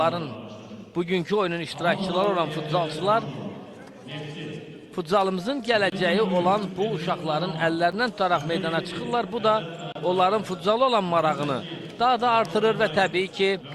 bugünkü oyunun iştirakçıları olan futsalçılar futsalımızın gələcəyi olan bu uşaqların əllərindən tutaraq meydana çıxırlar. Bu da onların futsala olan marağını daha da artırır və təbii ki,